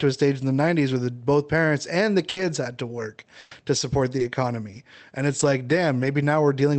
to a stage in the 90s where the, both parents and the kids had to work to support the economy and it's like damn maybe now we're dealing